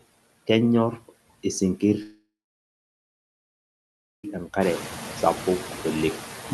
kenyor isinkirr enkare sapuk oleng.